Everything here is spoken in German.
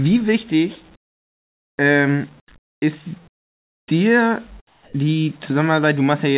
Wie wichtig ähm, ist dir die Zusammenarbeit, du machst ja